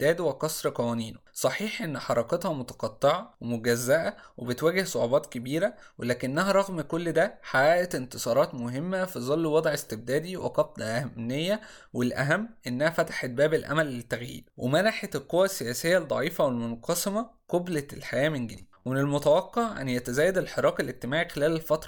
وكسر قوانينه صحيح ان حركتها متقطعة ومجزأة وبتواجه صعوبات كبيرة ولكنها رغم كل ده حققت انتصارات مهمة في ظل وضع استبدادي وقبض أمنية والأهم انها فتحت باب الأمل للتغيير ومنحت القوى القوى السياسية الضعيفة والمنقسمة قبلة الحياة من جديد ومن المتوقع أن يتزايد الحراك الاجتماعي خلال الفترة